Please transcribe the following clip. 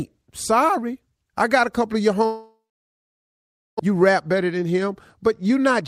Sorry. I got a couple of your homies you rap better than him, but you not